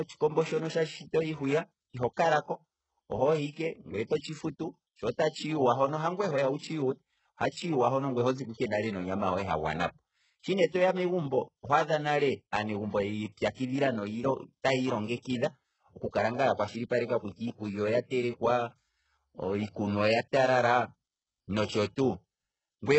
shi tohi hwiya, iho kalako, ohohi ike ngwee totshi futu tsho otatshi yuwa hono, hangwe hoya wutshi yuwe, ohatshi yuwa hono, ngwee hoziko ike nale nonyama hohe ha gwanapo, shi ne toya megumbo, oho adha nale aanegumbo yiipyakidhila notaya ilongekidha okuka ya kwashilipaleka kutya iikulya oya telekwa iikunwa oya talala notsho tuu, ngweye